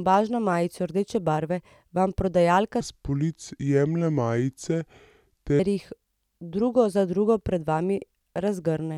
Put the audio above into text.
bombažno majico rdeče barve, vam prodajalka s polic jemlje majice ter jih drugo za drugo pred vami razgrne.